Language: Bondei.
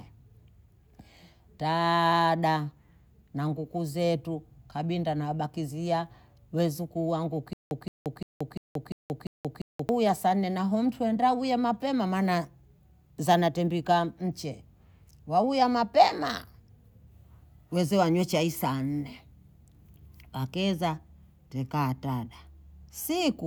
Taaada, na nguku zetu, kabinda na abakizia, wezu kuwangu wakauya sane na ho to endra, uya mapema, mana zanatembika mchie. Wa uya mapema, wezu wanyocha isane. Wakeza, teka atada. Siku,